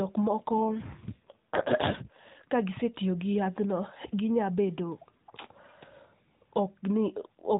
jok moko kagisetiyo gi yadhno, ok